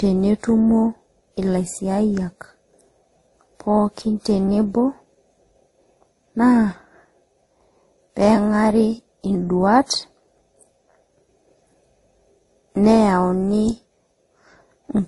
tenetumo ilaisiayiak pookin tenebo naa pee engari iduat neyauni